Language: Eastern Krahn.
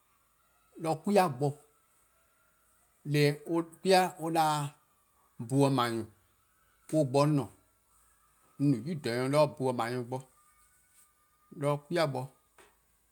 'de 'kwi-a bo, 'deh 'kwi-a 'da-dih-a bhu 'ble-nyor:mo-: 'korn bo 'on :ne. 'On no nyor-klaba' 'do buh 'ble nyor+ bo 'de 'kwi-a bo